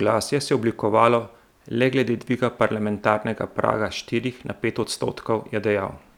Soglasje se je oblikovalo le glede dviga parlamentarnega praga s štirih na pet odstotkov, je dejal.